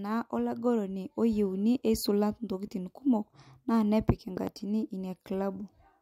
na olagoloni oyeuni-eisula ntokitin kumok na nepik enkatini ina kilabu.